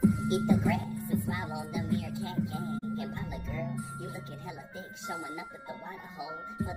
Eat the grass and smile on the meerkat gang. Impala girl, you looking hella thick, showing up at the water hole for